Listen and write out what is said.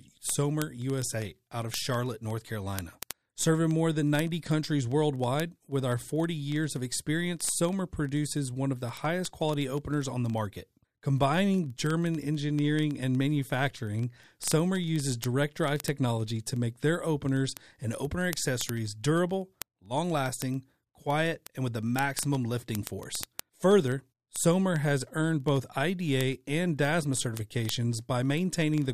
Sommer USA out of Charlotte, North Carolina. Serving more than 90 countries worldwide, with our 40 years of experience, Sommer produces one of the highest quality openers on the market. Combining German engineering and manufacturing, Sommer uses direct drive technology to make their openers and opener accessories durable, long lasting, quiet, and with the maximum lifting force. Further, Sommer has earned both IDA and DASMA certifications by maintaining the